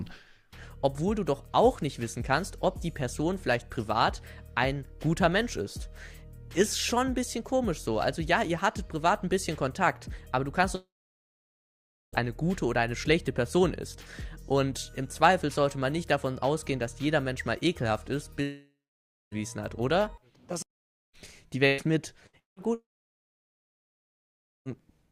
obwohl du doch auch nicht wissen kannst, ob die Person vielleicht privat ein guter Mensch ist ist schon ein bisschen komisch so. Also ja, ihr hattet privat ein bisschen Kontakt, aber du kannst doch eine gute oder eine schlechte Person ist. Und im Zweifel sollte man nicht davon ausgehen, dass jeder Mensch mal ekelhaft ist, bis bewiesen hat, oder? Das Die wächst mit. gut,